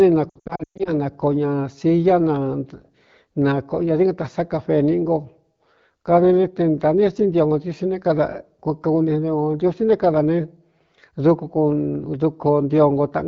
ne nakuta ni ña na koo ña siyá na nakoꞌo ña dikɨn ta sáka feniꞌngo kada né te ntā ni é stí ntioo nius kauni ōntiusí nté kadā ne duku ntio ngo taꞌan